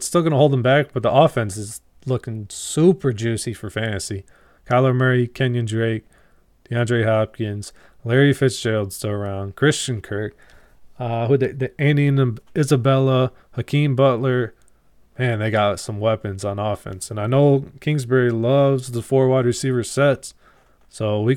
still going to hold them back, but the offense is looking super juicy for fantasy. Kyler Murray, Kenyan Drake, DeAndre Hopkins, Larry Fitzgerald still around, Christian Kirk, uh, who the, the Andy and Isabella, Hakeem Butler. Man, they got some weapons on offense. And I know Kingsbury loves the four wide receiver sets. So we